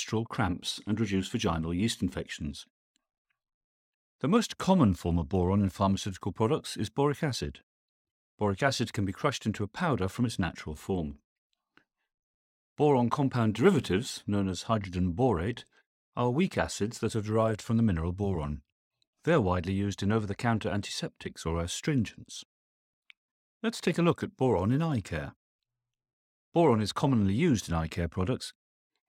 menstrual cramps and reduce vaginal yeast infections. The most common form of boron in pharmaceutical products is boric acid. Boric acid can be crushed into a powder from its natural form. Boron compound derivatives, known as hydrogen borate, are weak acids that are derived from the mineral boron. They're widely used in over the counter antiseptics or astringents. Let's take a look at boron in eye care. Boron is commonly used in eye care products.